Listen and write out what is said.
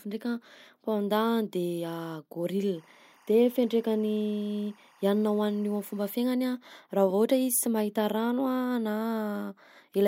ndraika: panda de gôrila, de fiantraikan'ny i hanina hohaniny io amy fomba fiaignany a: raha vao ohatra hoe izy sy mahita rano a na